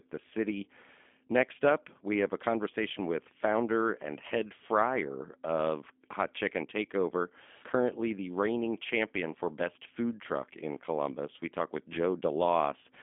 the city. Next up, we have a conversation with founder and head fryer of Hot Chicken Takeover, currently the reigning champion for best food truck in Columbus. We talk with Joe DeLoss.